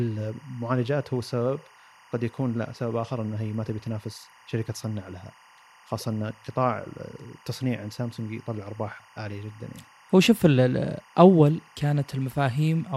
بالمعالجات هو سبب قد يكون لا سبب اخر انها هي ما تبي تنافس شركه تصنع لها خاصه ان قطاع التصنيع عند سامسونج يطلع ارباح عاليه جدا يعني هو شوف اول كانت المفاهيم او